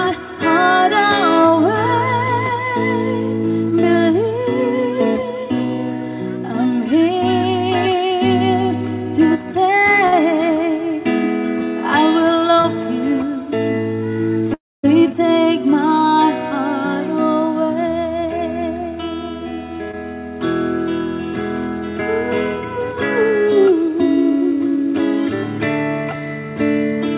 love you till they take my heart away. Ooh.